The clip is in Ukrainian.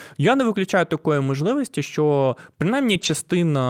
я не виключаю такої можливості, що принаймні частина